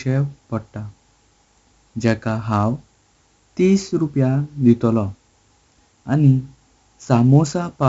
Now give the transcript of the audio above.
पैशें पड़ता। जेका हाँव तीस रुपये दिलो आनी समोसा